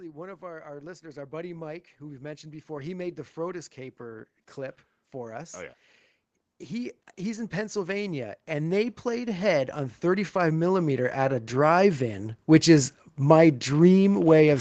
one of our, our listeners, our buddy Mike, who we've mentioned before, he made the Frodis Caper clip for us. Oh yeah. He he's in Pennsylvania, and they played head on 35 millimeter at a drive-in, which is my dream way of